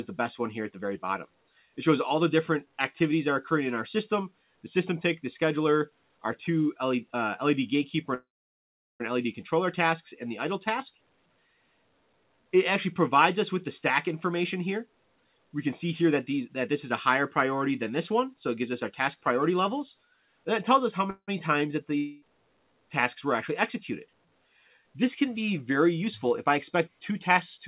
is the best one here at the very bottom. It shows all the different activities that are occurring in our system, the system tick, the scheduler, our two LED, uh, LED gatekeeper and LED controller tasks, and the idle task. It actually provides us with the stack information here. We can see here that these that this is a higher priority than this one, so it gives us our task priority levels. And that tells us how many times that the tasks were actually executed. This can be very useful if I expect two tasks to